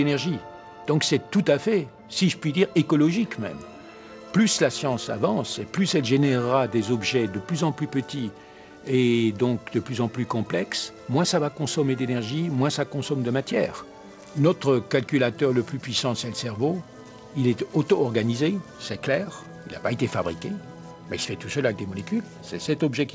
d'énergie. Donc c'est tout à fait, si je puis dire, écologique même. Plus la science avance et plus elle générera des objets de plus en plus petits et donc de plus en plus complexes, moins ça va consommer d'énergie, moins ça consomme de matière. Notre calculateur le plus puissant, c'est le cerveau. Il est auto-organisé, c'est clair, il n'a pas été fabriqué, mais il se fait tout seul avec des molécules. C'est cet objet qui